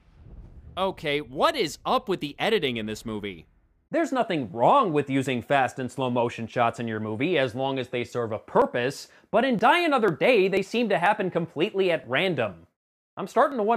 Okay, what is up with the editing in this movie? There's nothing wrong with using fast and slow motion shots in your movie as long as they serve a purpose, but in Die Another Day, they seem to happen completely at random. I'm starting to